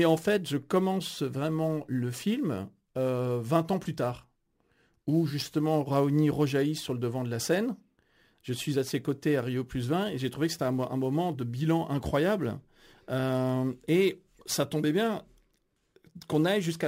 en fait, je commence vraiment le film 20 euh, ans plus tard, où justement Raoni rejaillit sur le devant de la scène je suis à ses côtés à Rio plus 20 et j'ai trouvé que c'était un, moment de bilan incroyable. Euh, et ça tombait bien qu'on aille jusqu'à